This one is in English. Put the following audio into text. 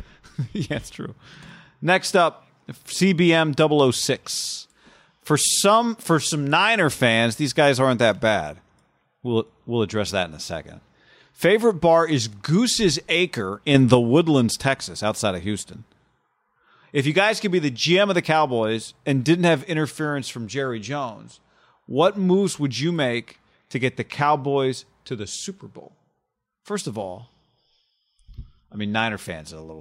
yeah it's true next up CBM 006. For some for some Niner fans, these guys aren't that bad. We'll we'll address that in a second. Favorite bar is Goose's Acre in the Woodlands, Texas, outside of Houston. If you guys could be the GM of the Cowboys and didn't have interference from Jerry Jones, what moves would you make to get the Cowboys to the Super Bowl? First of all, I mean, Niner fans are a little